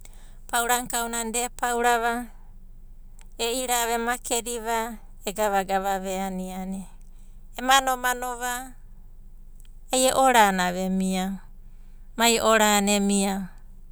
Paurana kauna da epaurava e'ira'ava emakedi va egavagava va e aniani va. E manomano va ai e'orana emiava, mai orana emiava,